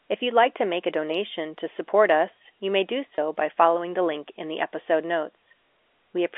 if you'd like to make a donation to support us, you may do so by following the link in the episode notes. We